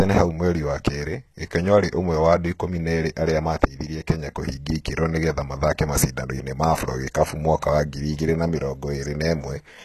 hau mweri wa kerĩ, Gĩkonyo arĩ ũmwe wa andũ ikũmi na erĩ arĩa ma teithirie Kenya kũhingia ikĩro nĩgetha mathake macindanoinĩ ma Afrogĩkabũ mwaka wa ngiri ĩgĩrĩ na mĩrongo ĩrĩ na ĩmwe